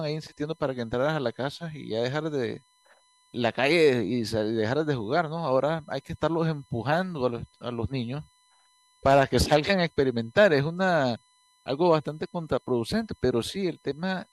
ahí insistiendo para que entraras a la casa y ya dejar de la calle y, sa- y dejaras de jugar, ¿no? Ahora hay que estarlos empujando a los, a los niños para que salgan a experimentar. Es una, algo bastante contraproducente, pero sí, el tema,